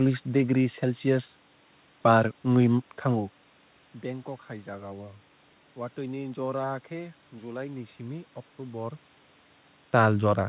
chollish degree celcius par wngui thango bangkok hai jagao. Watui ni jora khe july ni simi october tal jora